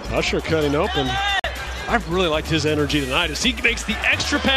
Usher cutting open. I've really liked his energy tonight as he makes the extra pass